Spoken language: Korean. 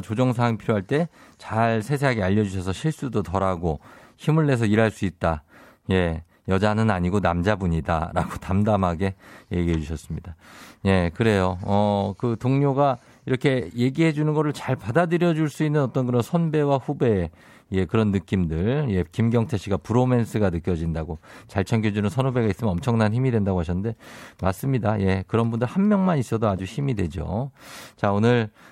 조정 사항 필요할 때 잘 세세하게 알려주셔서 실수도 덜하고 힘을 내서 일할 수 있다. 예. 여자는 아니고 남자분이다. 라고 담담하게 얘기해 주셨습니다. 예, 그래요. 어, 그 동료가 이렇게 얘기해 주는 거를 잘 받아들여 줄 수 있는 어떤 그런 선배와 후배 예, 그런 느낌들. 예, 김경태 씨가 브로맨스가 느껴진다고 잘 챙겨주는 선후배가 있으면 엄청난 힘이 된다고 하셨는데 맞습니다. 예, 그런 분들 한 명만 있어도 아주 힘이 되죠. 자, 오늘